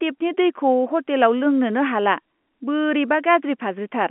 टेपनि दैखौ ह'टेलाव लोंनोनो हाला, बोरैबा गाज्रि फाज्रिथार!